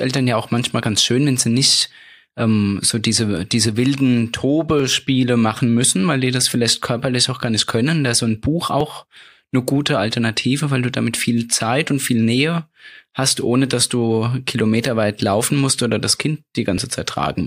ja auch manchmal ganz schön, wenn sie nicht ähm, so diese, diese wilden Tobespiele machen müssen, weil die das vielleicht körperlich auch gar nicht können. Da ist so ein Buch auch eine gute Alternative, weil du damit viel Zeit und viel Nähe hast, ohne dass du kilometerweit laufen musst oder das Kind die ganze Zeit tragen